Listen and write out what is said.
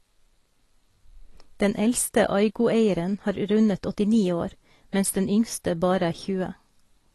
Den eldste Aygo-eieren har rundet åttini år, mens den yngste bare er tjue.